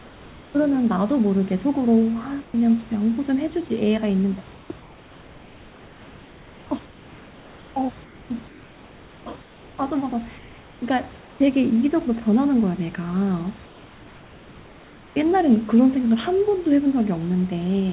그러면 나도 모르게 속으로 아 그냥 좀 양보 좀 해주지 애가 있는데 어 음, 맞아 맞아 그러니까 되게 이기적으로 변하는 거야, 내가. 옛날엔 그런 생각을 한 번도 해본 적이 없는데,